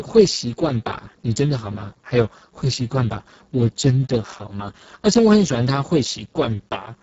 会习惯吧？你真的好吗？还有会习惯吧？我真的好吗？而且我很喜欢他会习惯吧